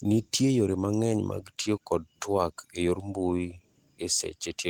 Nitie yore mang'eny mag tiyo kod twak eyor mbui eseche